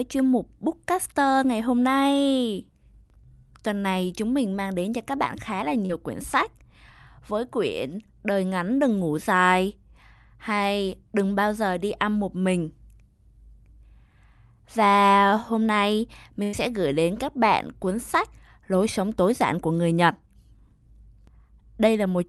chuyên mục Bookcaster ngày hôm nay. Tuần này chúng mình mang đến cho các bạn khá là nhiều quyển sách. Với quyển Đời ngắn đừng ngủ dài hay Đừng bao giờ đi ăn một mình. Và hôm nay mình sẽ gửi đến các bạn cuốn sách Lối sống tối giản của người Nhật. Đây là một